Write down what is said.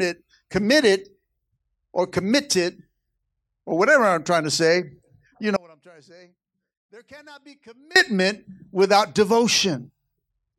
committed or committed, or whatever I'm trying to say. You know commitment without devotion.